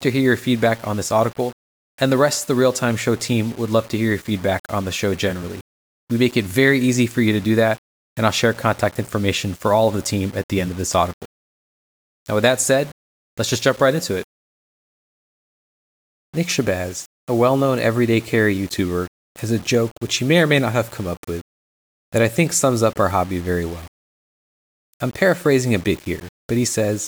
to hear your feedback on this Audicle, and the rest of the real time show team would love to hear your feedback on the show generally. We make it very easy for you to do that, and I'll share contact information for all of the team at the end of this Audicle. Now, with that said, let's just jump right into it. Nick Shabazz, a well known everyday carry YouTuber, has a joke which he may or may not have come up with that I think sums up our hobby very well. I'm paraphrasing a bit here, but he says,